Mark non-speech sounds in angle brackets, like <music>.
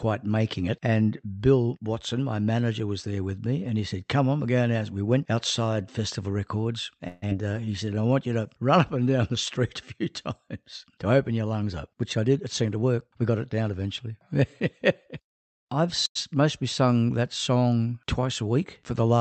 quite making it, and Bill Watson, my manager, was there with me, and he said, "Come on, we're going out." We went outside Festival Records, and uh, he said, "I want you to <laughs> run up and down the street a few times to open your lungs up," which I did. It seemed to work. We got it down eventually. <laughs> I've mostly sung that song twice a week for the